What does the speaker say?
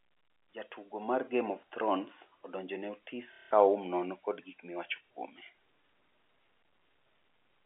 jatugo mar 'game of thrones' odonjo ne Otis ka oum nono kod gik ma iwacho kuome